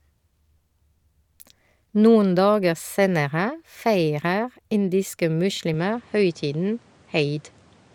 Noen dager senere feirer indiske muslimer høytiden Eid.